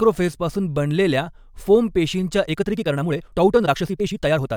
मॅक्रोफेजपासून बनलेल्या फोम पेशींच्या एकत्रिकीकरणामुळे टॉउटन राक्षसी पेशी तयार होतात.